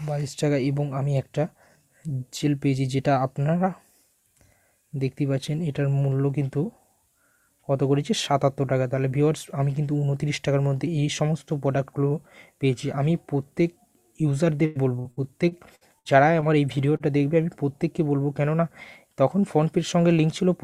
বাইশ টাকা এবং আমি একটা জেল পেয়েছি যেটা আপনারা দেখতে পাচ্ছেন এটার মূল্য কিন্তু কত করেছি সাতাত্তর টাকা তাহলে ভিওর্স আমি কিন্তু উনত্রিশ টাকার মধ্যে এই সমস্ত প্রোডাক্টগুলো পেয়েছি আমি প্রত্যেক ইউজারদের বলবো প্রত্যেক যারা আমার এই ভিডিওটা দেখবে আমি প্রত্যেককে বলবো কেননা তখন ফোনপের সঙ্গে লিঙ্ক ছিল